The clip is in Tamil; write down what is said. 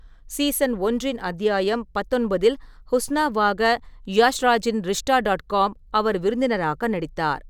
சீசன் ஒன்றின் அத்தியாயம் பத்தொன்பதில் ஹுஸ்னாவாக யாஷ் ராஜின் ரிஷ்டா டாட் காம் அவர் விருந்தினராக நடித்தார்.